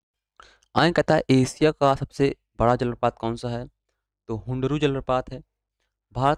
आगे कहता है एशिया का सबसे बड़ा जलप्रपात कौन सा है तो हुडरू जलप्रपात है भारत